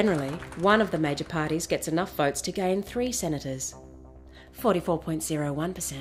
Generally, one of the major parties gets enough votes to gain three senators 44.01%.